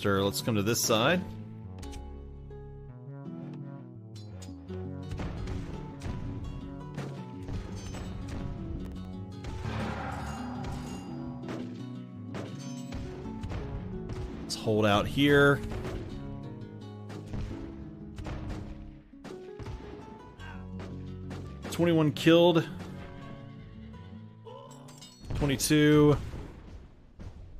Let's come to this side. Let's hold out here. Twenty-one killed. Twenty-two.